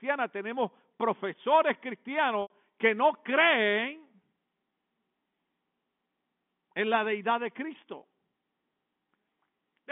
cristianas tenemos profesores cristianos que no creen en la deidad de Cristo.